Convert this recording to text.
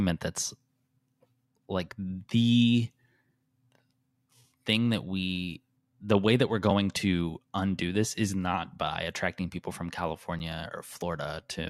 that's like the thing that we the way that we're going to undo this is not by attracting people from California or Florida to